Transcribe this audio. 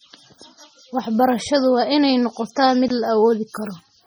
Waxbarashadu waa inay noqotaa mid la awoodi karo.